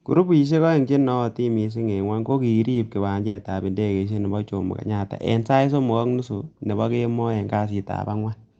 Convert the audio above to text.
Grupisiek oeng che nootin missing en Gwony ko korib kiwanjetab indegeisiek nebo Jomo kenyatta en sait somok ak nusu nebo kemo en kasitab Ang'wan.